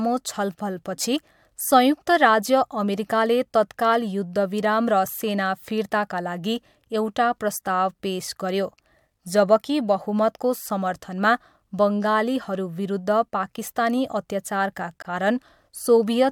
छलफलपछि, संयुक्त राज्य अमेरिकाले तत्काल युद्धविराम र सेना फिर्ताका लागि एउटा प्रस्ताव पेस गऱ्यो, जबकि बहुमतको समर्थनमा, बङ्गालीहरूविरुद्ध पाकिस्तानी अत्याचारका कारण सोभियत